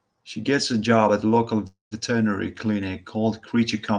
She gets a job at a local veterinary clinic called Creature